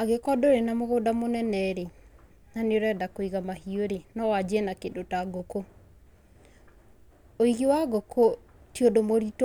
Angĩkorwo ndũrĩ na mũgũnda mũnene rĩ, na nĩ ũrenda kũiga mahiũ rĩ, no wanjie na kĩndũ ta ngũkũ. Wĩigi wa ngũkũ ti ũndũ mũritũ,